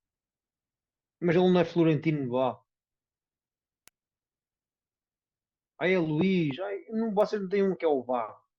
mas ele não é Florentino Vá. Ai, é Luís. Ai, não, vocês não têm um que é o Vá.